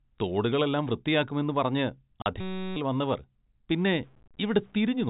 തോടുകളെല്ലാം വൃത്തിയാക്കുമെന്ന് പറഞ്ഞ് അധികാരത്തില്‍ വന്നവര്‍ പിന്നെ ഇവിടെ